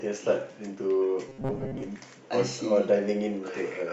can start into moving in or or diving in into